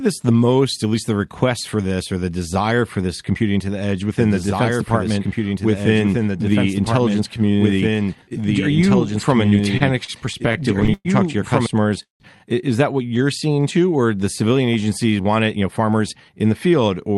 this the most, at least the request for this or the desire for this computing to the edge within the Defense Department, within the intelligence community. Are you, from a Nutanix perspective, when you talk to your customers, is that what you're seeing too, or the civilian agencies want it? You know, farmers in the field,